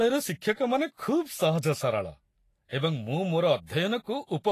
ଶିକ୍ଷକମାନେ ଖୁବ୍ ସହଜ ସରଳ ଏବଂ ମୁଁ ମୋର ଅଧ୍ୟୟନକୁ